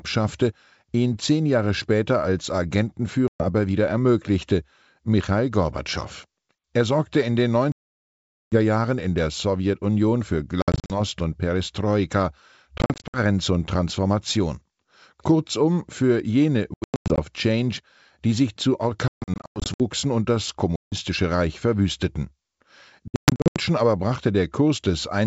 abschaffte, ihn zehn Jahre später als Agentenführer aber wieder ermöglichte, Michail Gorbatschow. Er sorgte in den Jahren in der Sowjetunion für Glasnost und Perestroika, Transparenz und Transformation. Kurzum für jene Winds of Change, die sich zu Orkanen auswuchsen und das kommunistische Reich verwüsteten. Den Deutschen aber brachte der Kurs des